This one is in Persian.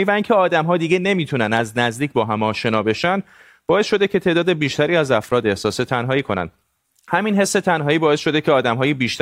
و اینکه آدم ها دیگه نمیتونن از نزدیک با هم آشنا بشن باعث شده که تعداد بیشتری از افراد احساس تنهایی کنند همین حس تنهایی باعث شده که های بیشتری